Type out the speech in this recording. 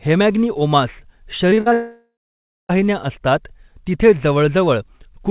hemangiomas शरीरात रक्तवाहिन्या असतात तिथे जवळजवळ